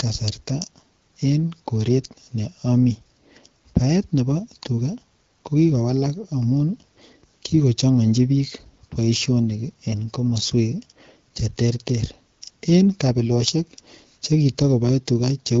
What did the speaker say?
kasarta en koret ne omii baet nebo tuga ko kikowalak amun kigochongoji biik boisionik ii en komoswek che terter en kabiloshek che kiti kobore tuga che